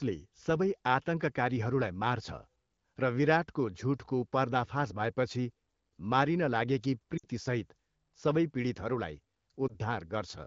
सबै आतङ्ककारीहरूलाई मार्छ र विराटको झुठको पर्दाफास भएपछि मारिन लागेकी प्रीतिसहित सबै पीडितहरूलाई उद्धार गर्छ।